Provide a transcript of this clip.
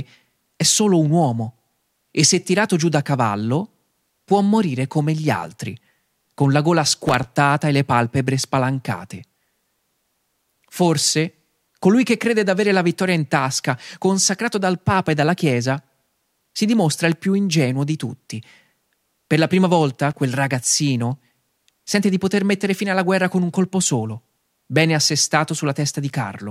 è solo un uomo e se tirato giù da cavallo può morire come gli altri, con la gola squartata e le palpebre spalancate. Forse colui che crede d'avere la vittoria in tasca, consacrato dal Papa e dalla Chiesa, si dimostra il più ingenuo di tutti. Per la prima volta quel ragazzino sente di poter mettere fine alla guerra con un colpo solo, bene assestato sulla testa di Carlo,